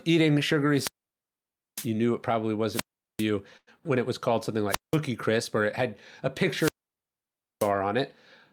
eating sugary you knew it probably wasn't you when it was called something like Cookie Crisp or it had a picture bar on it.